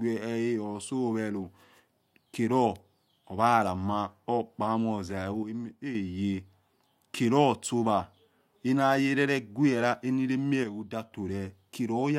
guel orso welo kelo oyalama okpamho ozaiuo eyei kelotso owa onaya rere guel la onile mie wodato legue lo kelooyano